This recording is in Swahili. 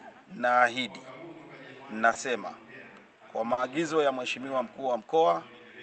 Naahidi, nasema kwa maagizo ya Mheshimiwa mkuu wa mkoa